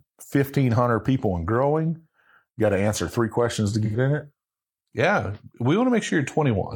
Fifteen hundred people and growing. You got to answer three questions to get in it. Yeah, we want to make sure you're 21.